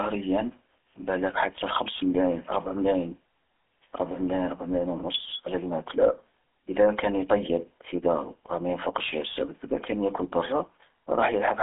وشهرياً بالاك حتى الخمس ملاين، ربع ملاين، ربع ملاين ربع ملاين ونص على الماكلة. إذا كان يطيب في دارو راه ما ينفقش ياسر إذا كان يأكل برا راح يلحق